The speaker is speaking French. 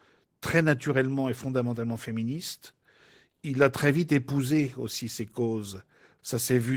très naturellement et fondamentalement féministe, il a très vite épousé aussi ses causes. Ça s'est vu